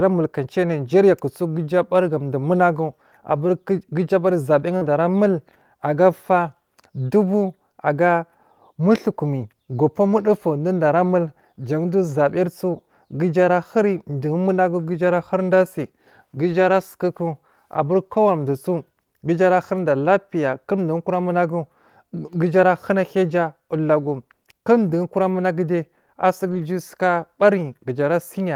mulkeyi ciyi najeri yakusu ga uju abari ga dowo munagu aburikugu uju abari dara mul aga fa dubu aga mutuku ni gobuwo mudowofu dowudu ara mul jan dowu zabarisu ga uju ara huri dowo munagu ga uju ara hurida asi ga uju ara hurida lapiya kul dowu kura munagu ga uju ara huna hiyaja ulagu kul dowo kura munau ga uju ara huna hiyaja ulagu kul dowo kura munagude a suka ga uju ga uju ara beri gaja arasiya